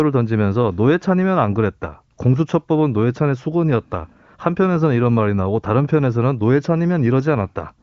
표를 던지면서 노회찬이면 안 그랬다. 공수처법은 노회찬의 수건이었다. 한편에서는 이런 말이 나오고 다른 편에서는 노회찬이면 이러지 않았다.